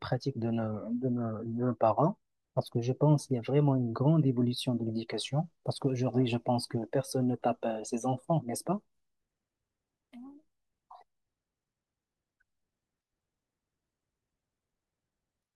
pratiques de nos, de nos, de nos parents, parce que je pense qu'il y a vraiment une grande évolution de l'éducation, parce qu'aujourd'hui, je pense que personne ne tape euh, ses enfants, n'est-ce pas?